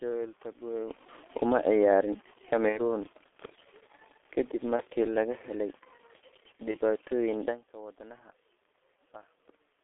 Joel Tagueu uma ciyaarin Cameroon ka dib markii laga helay dhibaatooyin dhanka wadnaha ah